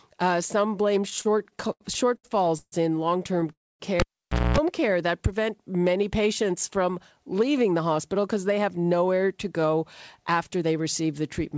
uh, some blame short shortfalls in long-term care home care that prevent many patients from leaving the hospital because they have nowhere to go after they receive the treatment